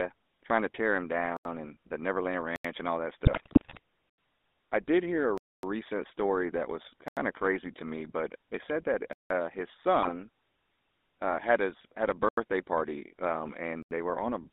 trying to tear him down and the Neverland Ranch and all that stuff. I did hear a recent story that was kind of crazy to me, but they said that uh, his son uh, had his had a birthday party um, and they were on a